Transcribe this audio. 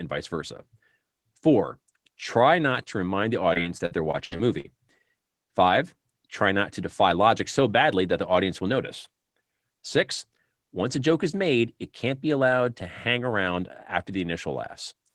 and vice versa. Four, try not to remind the audience that they're watching a movie. Five, try not to defy logic so badly that the audience will notice. Six, once a joke is made, it can't be allowed to hang around after the initial laughs.